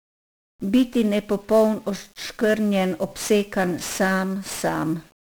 Biti nepopoln, oškrnjen, obsekan, sam, sam.